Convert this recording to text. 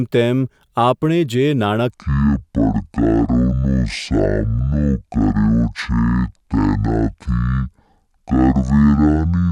તેમ આપણે જે નાણાકીય પડકારોનો સામનો કર્યો છે તેનાથી કરવેરાની